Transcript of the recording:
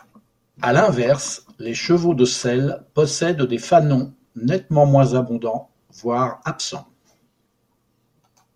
À l'inverse, les chevaux de selle possèdent des fanons nettement moins abondants, voire absents.